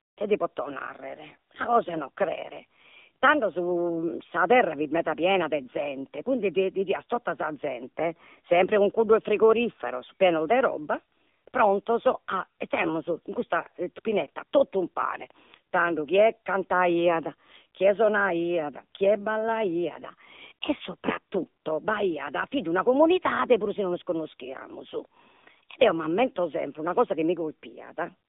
ti poto narrer, una cosa 'e non crere, tando sa terra fit meda piena de zente, quindi fit 'idias tota sa zente, sempre cun cuddos frigoriferos, pienos de roba, prontos a, istaimus in custa pineta tot'umpare, tando chie cantaiat, chie sonaiat, chie ballaiat, e sopratutto b'aiat, fit una comunidade puru si non los connoschiamus, ed eo m'ammento sempre una cosa chi mi colpiat